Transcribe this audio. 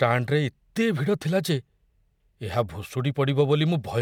ଷ୍ଟାଣ୍ଡରେ ଏତେ ଭିଡ଼ ଥିଲା ଯେ ଏହା ଭୁଶୁଡ଼ି ପଡ଼ିବ ବୋଲି ମୁଁ ଭୟ